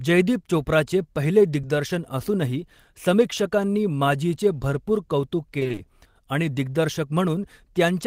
जयदीप चोप्राचे पहिले दिग्दर्शन असूनही, समीक्षकांनी माज़ीचे भरपूर कौतुक केले आणि दिग्दर्शक म्हणून त्यांच्या